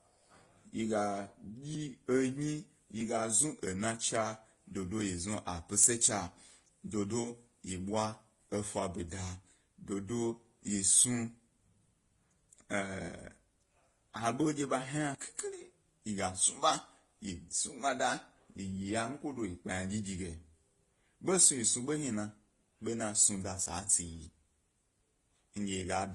yi ga dyi egni yi ga zuna ena chi dodo yi znu pesa cha dodo yi bwa efa bida dodo yi snu a ḃo ndye hna khikhiri, yi snu ḃa yi snu gbmada yi yi ya nukodo yi kpa ynadyi dyi de doyi. Be snu yi yi snu be hni na bena snuda sa a tsi yin dye yi ga